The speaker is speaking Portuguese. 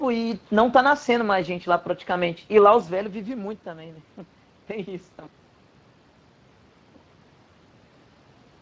e não tá nascendo mais gente lá praticamente. E lá os velhos vivem muito também, né? Tem isso